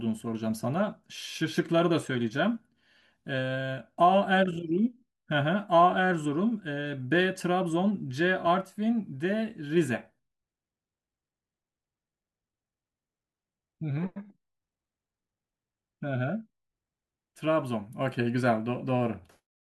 soracağım sana. Ş- Şıkları da söyleyeceğim. E, A Erzurum, hı hı, A Erzurum, e, B Trabzon, C Artvin, D Rize. Hı hı. Hı hı. Trabzon. Okey güzel. Do- doğru.